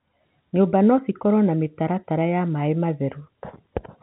Nyũmba no cikorwo na mĩtaratara ya maĩ matheru.